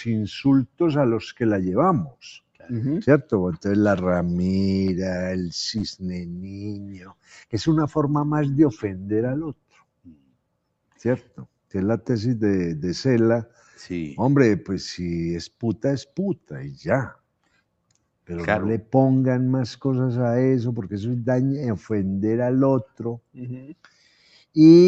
insultos a los que la llevamos. ¿Cierto? Entonces la ramira, el cisne niño, que es una forma más de ofender al otro. Mm. ¿Cierto? Que es la tesis de, de Cela. Sí. Hombre, pues si es puta, es puta y ya. Pero no le pongan más cosas a eso, porque eso es daño, ofender al otro. Y